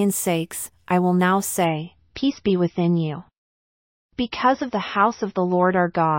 sakes, I will now say, Peace be within you. Because of the house of the Lord our God,